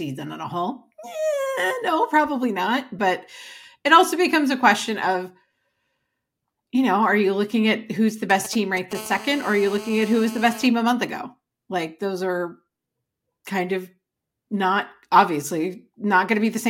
season on a whole? Eh, no, probably not. But it also becomes a question of, you know, are you looking at who's the best team right this second, or are you looking at who was the best team a month ago? Like those are kind of not obviously not going to be the same